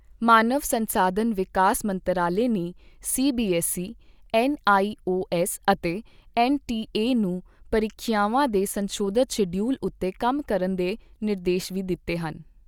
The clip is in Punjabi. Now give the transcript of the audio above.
ਮਾਨਵ ਸੰਸਾਧਨ ਵਿਕਾਸ ਮੰਤਰਾਲੇ ਨੇ ਸੀਬੀਐੱਸਈ, ਐੱਨਆਈਓਐੱਸ ਅਤੇ ਐੱਨਟੀਏ ਨੂੰ ਪ੍ਰੀਖਿਆਵਾਂ ਦੇ ਸੰਸ਼ੋਧਿਤ ਸ਼ਡਿਊਲ ਉੱਤੇ ਕੰਮ ਕਰਨ ਦੇ ਨਿਰਦੇਸ਼ ਵੀ ਦਿੱਤੇ ਹਨ।